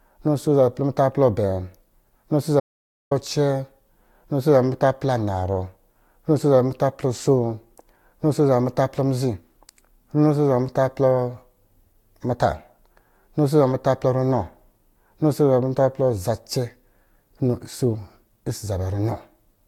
runo asoo ɔsɔ̄ zabɛ muta plɔ acɛɛ, runo asoo ɔsɔ̄ zabɛ muta plɔ narɔ, runo asoo ɔsɔ̄ zabɛ muta plɔ aspp, runo asoo ɔsɔ̄ zabɛ muta plɔ mizi, runo asoo ɔsɔ̄ zabɛ muta plɔ muta, runo asoo ɔsɔ̄ zabɛ muta plɔc runɔ, runo asoo ɔsɔ̄ zabɛ muta plɔ zacɛ, runo asoo ɔsɔ̄ zabɛ runɔ,